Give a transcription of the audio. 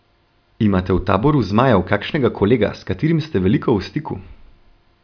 Imate v taboru zmajev kakšnega kolega, s katerim ste veliko v stiku?